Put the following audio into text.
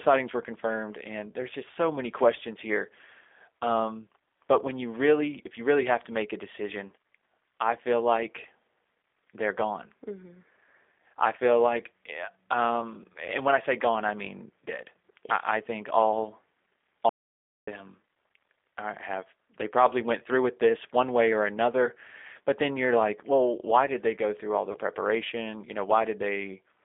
sightings were confirmed, and there's just so many questions here. Um, but when you really, if you really have to make a decision, I feel like they're gone. Mm-hmm. I feel like, um, and when I say gone, I mean dead. Yes. I, I, think all, all them are, have. They probably went through with this one way or another, but then you're like, well, why did they go through all the preparation? You know, why did they?